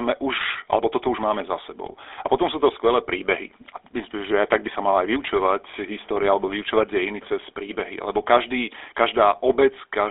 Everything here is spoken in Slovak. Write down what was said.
sme už, alebo toto už máme za sebou. A potom sú to skvelé príbehy. A myslím, že aj tak by sa mala aj vyučovať história alebo vyučovať dejiny cez príbehy, lebo každý, každá obec,